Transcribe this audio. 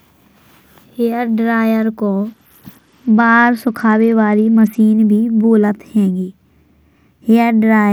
हेयरड्रायर को बार सुखावे वाली मशीन भी बोलत हैंगे। हेयरड्रायर